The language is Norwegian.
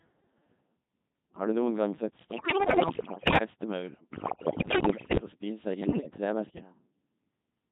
Har du noen gang sett stokkmaur, også kalt hestemaur, plageånden som liker å spise seg inn i treverket?